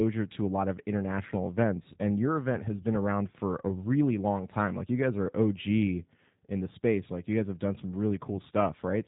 to a lot of international events. And your event has been around for a really long time. Like you guys are OG in the space. Like you guys have done some really cool stuff, right?